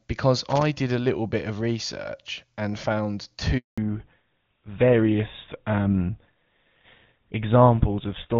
because I did a little bit of research and found two various um, examples of storm